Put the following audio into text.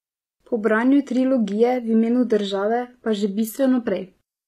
Po branju trilogije V imenu države pa že bistveno prej.